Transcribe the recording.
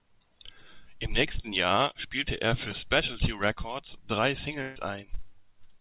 Im nächsten Jahr spielte er für Specialty Records drei Singles ein.